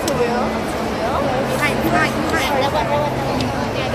water wheel. Behind, behind, behind.